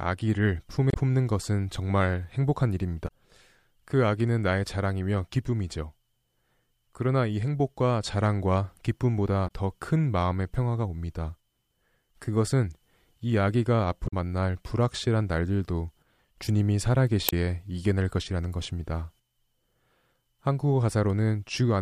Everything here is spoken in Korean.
아기를 품에 품는 것은 정말 행복한 일입니다. 그 아기는 나의 자랑이며 기쁨이죠. 그러나 이 행복과 자랑과 기쁨보다 더 큰 마음의 평화가 옵니다. 그것은 이 아기가 앞으로 만날 불확실한 날들도 주님이 살아계시기에 이겨낼 것이라는 것입니다. 한국어 가사로는 주